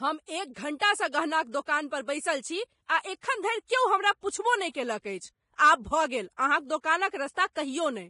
हम एक घंटासँ गहना क दोकान पर बैसल छी आ एखन धरि क्यौ हमरा पुछबो नहि कयलक अछि, आब भ गेल अहाँ क दोकान क रास्ता कहियो ने ।